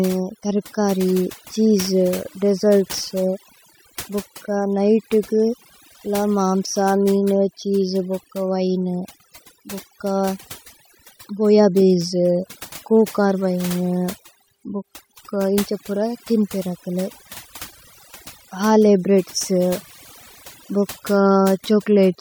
തര്കരി cheese desserts. ബുക്ക നൈതുഗു ല മാമ്സ മീനു ഛീജു ബുക്ക വൈനു। ബുക്ക ബോയ ബേജു കോകര് വൈനു ബുക്ക ഇന്ഛപുര ഥിന്। പേരകലു ഹലേ ബ്രേഅദ്സ് ബുക്ക ഛോചോലതേസ്